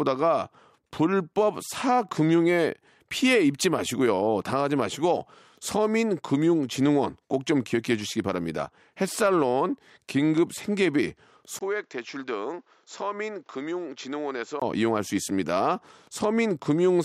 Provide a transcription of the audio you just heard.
알아보다가 불법 사금융에 피해 입지 마시고요. 당하지 마시고 서민금융진흥원 꼭 좀 기억해 주시기 바랍니다. 햇살론, 긴급 생계비, 소액 대출 등 서민금융진흥원에서 이용할 수 있습니다. 서민금융상담은